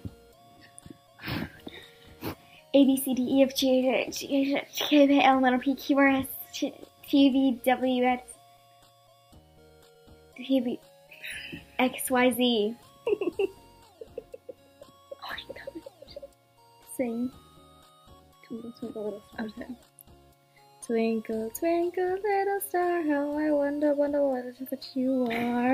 A B C D E F G H K K L M N O P Q R S T V W X T V X Y Z Sing Twinkle twinkle little star Twinkle, twinkle, little star, how I wonder, wonder what you are.